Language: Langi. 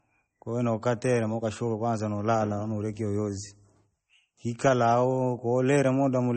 kwahiyo nokatele maaukashuka kwanza nalola nowere kiyoyozi. kikalaa haoo kokulira muda muhiha